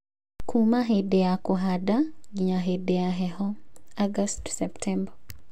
Kuuma hĩndĩ ya kũhanda nginya hĩndĩ ya heho (ago-sept).